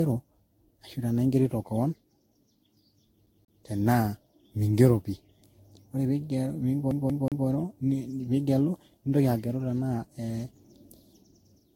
ashu tenaa ingerito koon tenaa mingero pii ore pii piikoru piigelu nintoki agelu tenaa ee